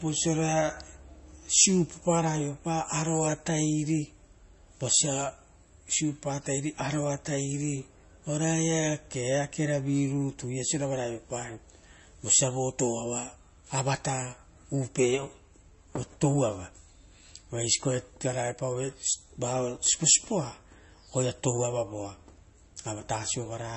viapasora siupupara aio pa amatari vosa siupupate amatari ora eakerovi rutu veasiova vara aiopari, vosia votouava avata upe touava ova eisi koetarae a voo siposipo a oaia touavavoa.